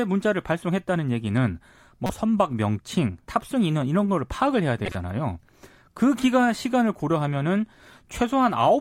문자를 발송했다는 얘기는 뭐 선박 명칭, 탑승 인원 이런 거를 파악을 해야 되잖아요. 그 기간 시간을 고려하면은 최소한